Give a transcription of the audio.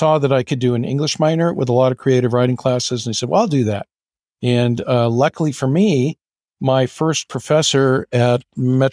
saw that I could do an English minor with a lot of creative writing classes. And I said, well, I'll do that. And uh, luckily for me, my first professor at Metro